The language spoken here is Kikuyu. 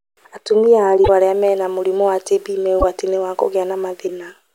Atumia aritũ arĩa mena mũrimũ wa TB me ũgwati-inĩ wa kũgĩa na mathĩna